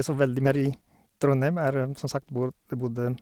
så veldig her i Trondheim, har som sagt, bor bodd